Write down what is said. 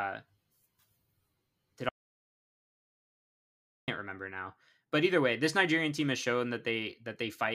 uh, did can't remember now. But either way, this Nigerian team has shown that they that they fight